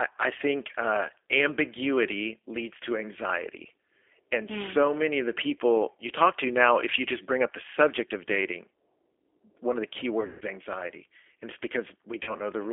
I, I think uh, ambiguity leads to anxiety. And mm. so many of the people you talk to now, if you just bring up the subject of dating, one of the key words is anxiety. And it's because we don't know the